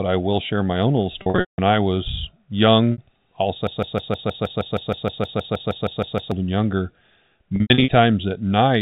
I will share my own little story. When I was young, I'll say old and younger, many times at night,